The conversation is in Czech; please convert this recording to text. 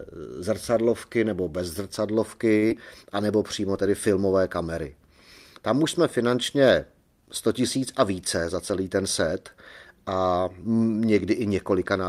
zrcadlovky nebo bez zrcadlovky, anebo přímo tedy filmové kamery. Tam už jsme finančně 100 tisíc a více za celý ten set a někdy i několikanásobně